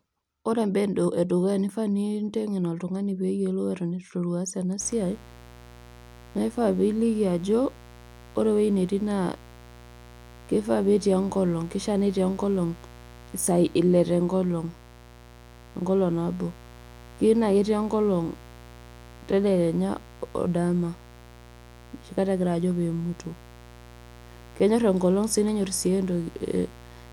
ore embae edukuya nifaa nintengen oltung'ani, pee eyiolou eton eitu interu aas ena siai, naa ifaa pee iliki ajo ore ewueji netiii naa, kifaa netii enkolong'.kifaa netii esiai ilepu enkolong' tedekenya,o dama enoshi kata egira ajo pee emutu, kenyor enkolong' nenyor sii